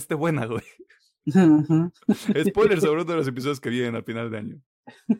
esté buena, güey. Spoiler sobre uno de los episodios que vienen al final de año.